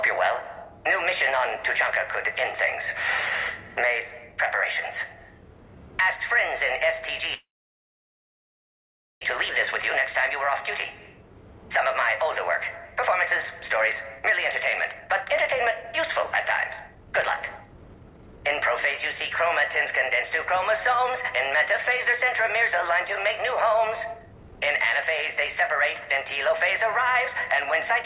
situation on Tuchanka could end things. Made preparations. Asked friends in STG to leave this with you next time you were off duty. Some of my older work. Performances, stories, merely entertainment. But entertainment useful at times. Good luck. In prophase, you see chromatins condensed to chromosomes. In metaphase, their centromeres align to make new homes. In anaphase, they separate, then telophase arrives, and when